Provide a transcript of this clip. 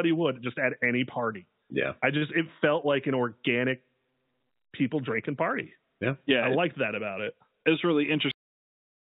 would, just at any party. Yeah. I just, it felt like an organic people drinking party. Yeah. Yeah. I liked that about it. It was really interesting